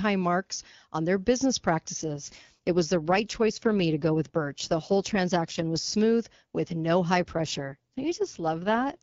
high marks on their business practices. It was the right choice for me to go with Birch. The whole transaction was smooth with no high pressure. Don't you just love that?